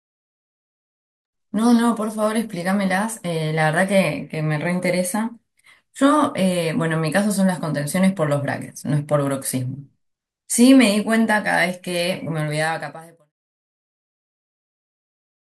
No, no, por favor explícamelas, eh, la verdad que, que me reinteresa. Yo, eh, bueno, en mi caso son las contenciones por los brackets, no es por bruxismo. Sí, me di cuenta cada vez que me olvidaba capaz de ponerme las contenciones que yo no sé